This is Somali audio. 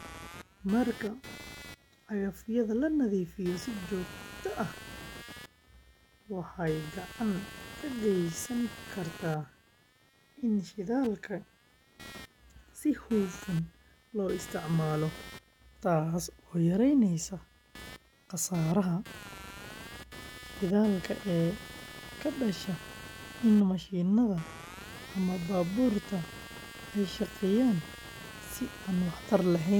Marka cagafyada la nadiifiyo si joogto ah, waxay gacan ka geysan kartaa in shidaalka si hufan loo isticmaalo, taas oo yaraynaysa khasaaraha shidaalka ee ka dhasha in mashiinnada ama baabuurta ay shaqeeyaan si aan waxtar lahayn